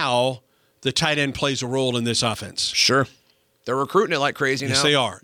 how the tight end plays a role in this offense. Sure. They're recruiting it like crazy yes, now. they are.